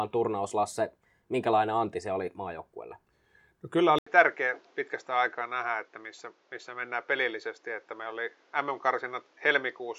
turnaus, Lasse minkälainen anti se oli maajoukkueelle? No kyllä oli tärkeä pitkästä aikaa nähdä, että missä, missä mennään pelillisesti, että me oli MM-karsinnat helmikuussa,